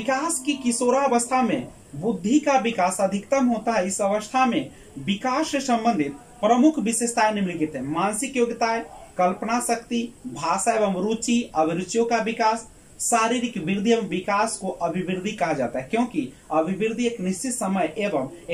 विकास की किशोरावस्था में बुद्धि का विकास अधिकतम होता है इस अवस्था में विकास से संबंधित प्रमुख विशेषताएं निम्नलिखित है मानसिक योग्यताएं कल्पना शक्ति भाषा एवं रुचि अभिरुचियों का विकास शारीरिक वृद्धि एवं विकास को अभिवृद्धि कहा जाता है क्योंकि अभिवृद्धि एक निश्चित समय एवं